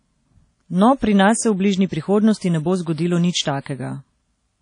No, pri nas se v bližnji prihodnosti ne bo zgodilo nič takega.